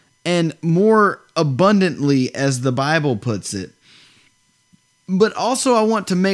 and more abundantly, as the Bible puts it. But also, I want to make